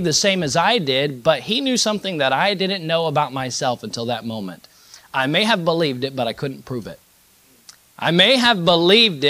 the same as I did, but he knew something that I didn't know about myself until that moment. I may have believed it, but I couldn't prove it. I may have believed